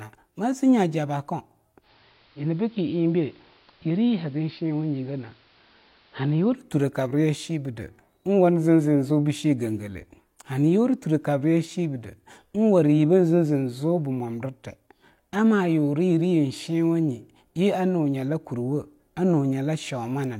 maa zii nya jaba gauh nyina beaki eingbe yireyi hagin shenwani geneh hani yuri thure kabriya sheabide eing war yibbe eing zir zeing zubi shea mwandirteh ama yuri yuriyeang shenwanyeng a nu nyalala kurwo anu nyak shoma ni